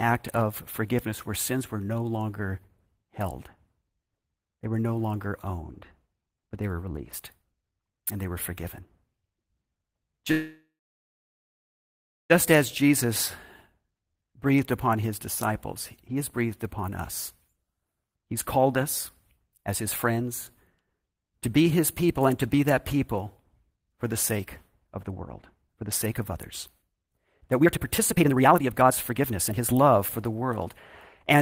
act of forgiveness where sins were no longer held. They were no longer owned, but they were released and they were forgiven. Just as Jesus breathed upon his disciples, he has breathed upon us. He's called us as his friends to be his people and to be that people for the sake of the world, for the sake of others that we are to participate in the reality of God's forgiveness and his love for the world. And